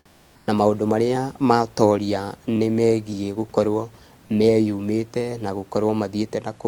na maũndũ marĩa matoria nĩ megiĩ gũkorwo meyumĩte, na gũkorwo mathiĩte na kũu